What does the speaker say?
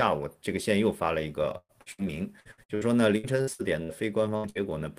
午，这个县又发了一个声明，就说呢，凌晨四点的非官方结果呢不